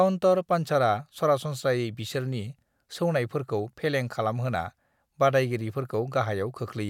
Counter पंचरा सरासनस्रायै बिसोरनि सौनायफोरखौ फेलें खालामहोना बादायगिरिफोरखौ गाहायाव खोख्लैयो।